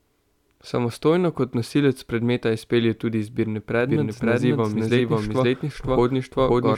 Samostojno kot nosilec predmeta izpelje tudi izbirni predmet z nazivom Izletništvo, pohodništvo,